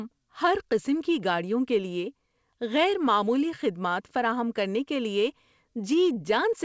ہر قسم کی گاڑیوں کے لیے غیر معمولی خدمات فراہم کرنے کے لیے جی جان